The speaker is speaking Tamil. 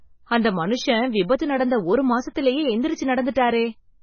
அந்த மனுஷன் விபத்து நடந்த ஒரு மாசத்திலேயே எந்திரிச்சு நடந்துட்டாரே!